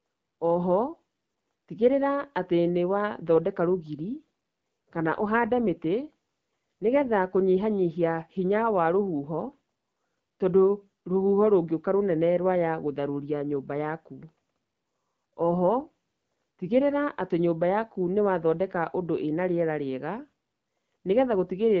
O ho, tigĩrĩra atĩ nĩ wathondeka rũgiri kana ũhande mĩtĩ nĩ getha kũnyihanyihia hinya wa rũhuho, tondũ rũhuho rũngĩũka rũnene rwaya gũtharũria nyũmba yaku. O ho, tigĩrĩra atĩ nyũmba yaku nĩ wathondeka ũndũ ĩna rĩera rĩega, nĩgetha gũtigĩrĩra